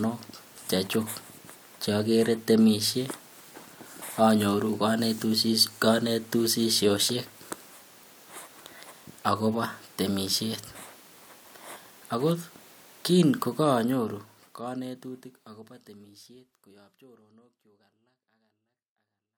chechug che igere temishe onyoru konetushishoshek akobo temishet. Ako kin ko onyoru konetushishoshek kobun choronokyuk alak ak alak